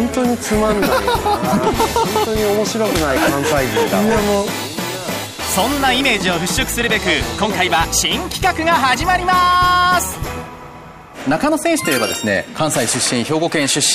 当につまんない 本当に面白くない関西人だいやもうそんなイメージを払拭するべく今回は新企画が始まります中野選手といえばですね関西出身兵庫県出